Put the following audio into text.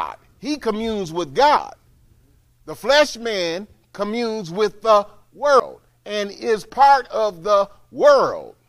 he communes with God. The flesh man communes with the world and is part of the world,